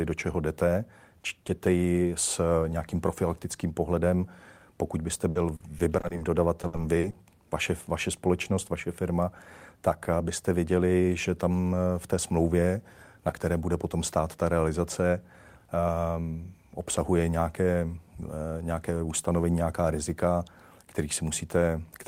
do čeho jdete, čtěte ji s nějakým profilaktickým pohledem, pokud byste byl vybraným dodavatelem vy, vaše, vaše společnost, vaše firma, tak abyste eh, viděli, že tam eh, v té smlouvě, na které bude potom stát ta realizace, um, obsahuje nějaké, uh, nějaké ustanovení, nějaká rizika, kterých si musíte,